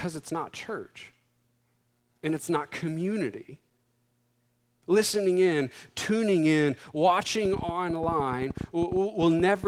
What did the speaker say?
it's not church and it's not community listening in, tuning in, watching online will, will never,